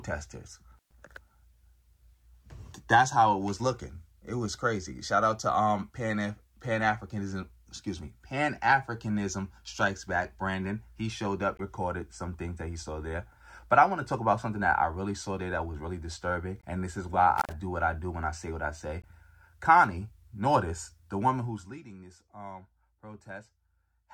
protesters that's how it was looking. It was crazy. Shout out to um Pan Pan Africanism. Excuse me, Pan Africanism Strikes Back. Brandon, he showed up. recorded some things that he saw there. But I want to talk about something that I really saw there that was really disturbing. And this is why do what I do when I say what I say. Connie Nordis, the woman who's leading this um protest,